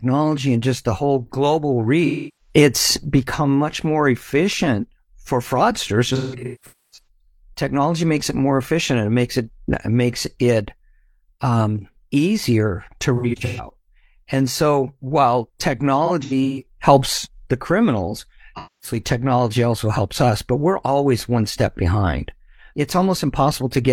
technology and just the whole global reach, it's become much more efficient for fraudsters, just like it is for us. Technology makes it more efficient and it makes it, it makes it um, easier to reach out. And so while technology helps the criminals, technology also helps us, but we're always one step behind. It's almost impossible to get